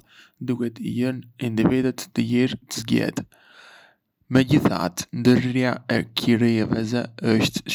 duke i lënë individët të lirë me zgjedhë. Megjithatë, ndërhyrja e qeverisë është